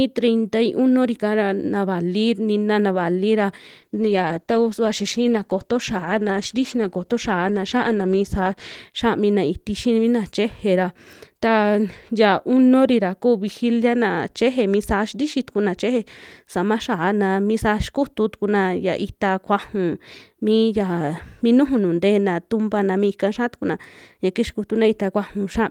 treinta y uno'ri kaa ra na vali, nina na vali ra nia tauu suva xia xiina koto xia'ana xintixina ko'oto xa'ana xaana mi saa, xiamina itii xii mina cheje ra, taan ya uno'ri ra kuu vijilia naa cheje, mi saa xintixi tukuna cheje saama xiaa na mi saa xikutu tukuna ya itaa kuaju mi yaa, mi nuju nu nteena tumbana mi ika xia tukuna ya kixia kutuna itaa kuaju